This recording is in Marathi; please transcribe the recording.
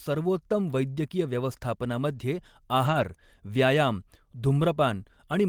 सर्वोत्तम वैद्यकीय व्यवस्थापनामध्ये आहार, व्यायाम, धूम्रपान आणि